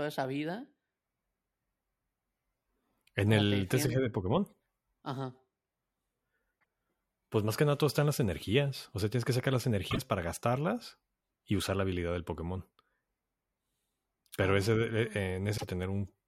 toda esa vida. En el TCG de Pokémon. Ajá. Pues más que nada todo está en las energías. O sea, tienes que sacar las energías para gastarlas y usar la habilidad del Pokémon. Pero ah. ese, eh, en ese a tener un